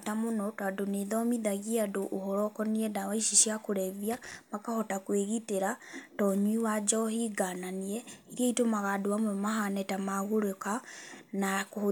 bata mũno tondũ nĩĩthomithagia andũ ũhoro ũkoniĩ ndawa icio cia kũrebia, na makahota kwigitĩra to ũnyui wa njohi ngananie iria itũmaga andũ amwe mahane ta magũrũka na